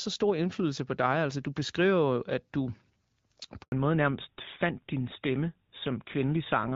så stor indflydelse på dig, altså du beskriver at du en måde nærmest fandt din stemme som kvindelig sanger,